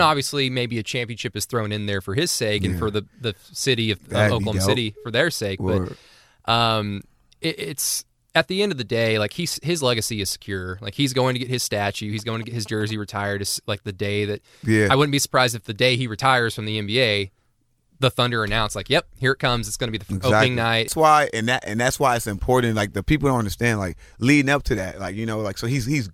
obviously maybe a championship is thrown in there for his sake yeah. and for the the city of uh, Oklahoma City for their sake. But um, it, it's at the end of the day, like he's his legacy is secure. Like he's going to get his statue, he's going to get his jersey retired. It's like the day that yeah. I wouldn't be surprised if the day he retires from the NBA the Thunder announced, like, "Yep, here it comes. It's going to be the exactly. opening night." That's why, and that, and that's why it's important. Like the people don't understand, like leading up to that, like you know, like so he's he's